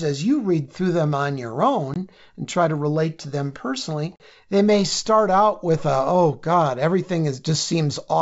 as you read through them on your own and try to relate to them personally, they may start out with a, oh God, everything is, just seems